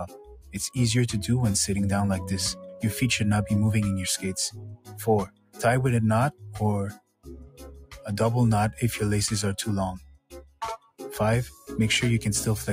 It's easier to do when sitting down like this. Your feet should not be moving in your skates. 4. Tie with a knot or a double knot if your laces are too long. 5. Make sure you can still flex